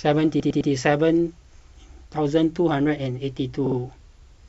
seventy seven thousand two hundred and eighty two